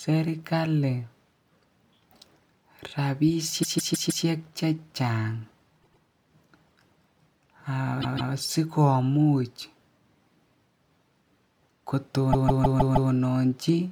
serkali rabishek chechang asigomuch kotononchi